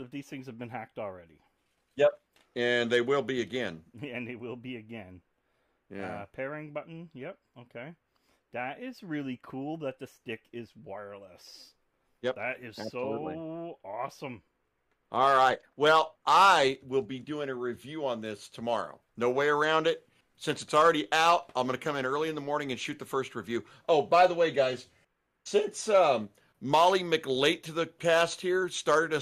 these things have been hacked already. Yep. And they will be again. and they will be again. Yeah. Uh, pairing button. Yep. Okay. That is really cool that the stick is wireless. Yep. That is absolutely. so awesome. All right. Well, I will be doing a review on this tomorrow. No way around it. Since it's already out, I'm going to come in early in the morning and shoot the first review. Oh, by the way, guys, since um, Molly McLate to the cast here started